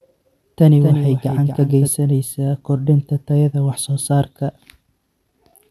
Tani waxay gacan ka geysaneysaa kordhinta tayada wax soo saarka.